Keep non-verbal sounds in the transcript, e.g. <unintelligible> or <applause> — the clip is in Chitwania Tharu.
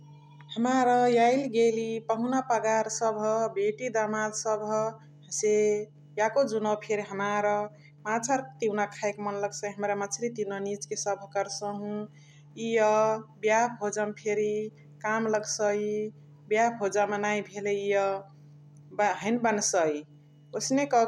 हमरा याइली गेली पहुना पगार सबह बेटी दमाद सबह । हसे याको जुनवा फेरी हमार माछार तिउना खाएके मन लगसाइ । हमरा माछारिय तिउनावा निझके सबह करसाहु । इअ बियाह भोजामअ फेरी काम लगसाइ । बियाह भोज मा नाही भेले इअ <unintelligible> हैने बनसाइ । ओसने